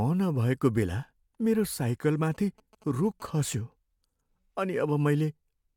नभएको बेला मेरो साइकलमाथि रूख खस्यो, अनि अब मैले